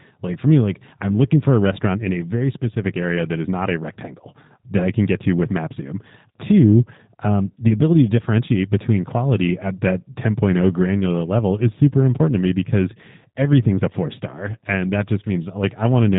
Like for me, like I'm looking for a restaurant in a very specific area that is not a rectangle that I can get to with Map Zoom. Two, um, the ability to differentiate between quality at that 10.0 granular level is super important to me because everything's a four star. And that just means like I want to